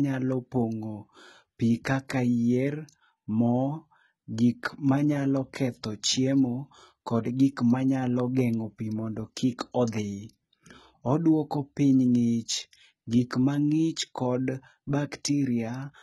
manyalo pongo pii kaka yier, moo, gik manyalo ketho chiemo kod gik manyalo gengo pii mondo kik odhi. Oduoko piny ngich, gik mangich kod bacteria